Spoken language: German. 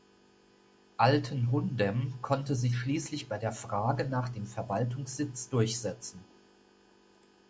Altenhundem konnte sich schließlich bei der Frage nach dem Verwaltungssitz durchsetzen.